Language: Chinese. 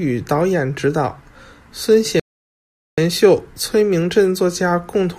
宇导演执导，孙贤秀、崔明镇作家共